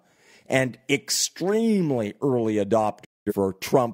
and extremely early adopter for Trump,